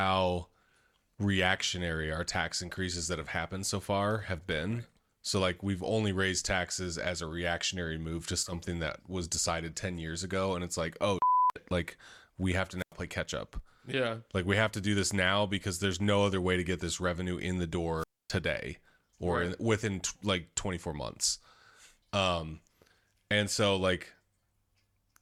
how reactionary our tax increases that have happened so far have been. So like we've only raised taxes as a reactionary move to something that was decided 10 years ago and it's like, "Oh, shit, like we have to play catch up." Yeah. Like we have to do this now because there's no other way to get this revenue in the door today or right. in, within t- like 24 months. Um and so like